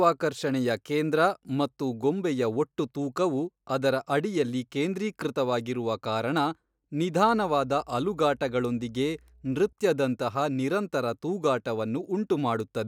ಗುರುತ್ವಾಕರ್ಷಣೆಯ ಕೇಂದ್ರ ಮತ್ತು ಗೊಂಬೆಯ ಒಟ್ಟು ತೂಕವು ಅದರ ಅಡಿಯಲ್ಲಿ ಕೇಂದ್ರೀಕೃತವಾಗಿರುವ ಕಾರಣ, ನಿಧಾನವಾದ ಅಲುಗಾಟಗಳೊಂದಿಗೆ ನೃತ್ಯದಂತಹ ನಿರಂತರ ತೂಗಾಟವನ್ನು ಉಂಟುಮಾಡುತ್ತದೆ.